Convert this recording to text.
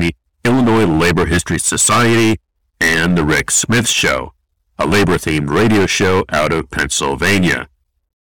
the Illinois Labor History Society and The Rick Smith Show, a labor themed radio show out of Pennsylvania.